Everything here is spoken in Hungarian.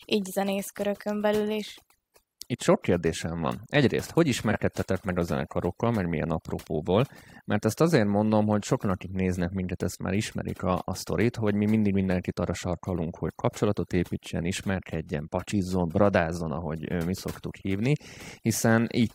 így zenészkörökön belül, és itt sok kérdésem van. Egyrészt, hogy ismerkedtetek meg a zenekarokkal, mert milyen apropóból? Mert ezt azért mondom, hogy sokan, akik néznek minket, ezt már ismerik a, a sztorit, hogy mi mindig mindenkit arra sarkalunk, hogy kapcsolatot építsen, ismerkedjen, pacsizzon, bradázzon, ahogy mi szoktuk hívni, hiszen így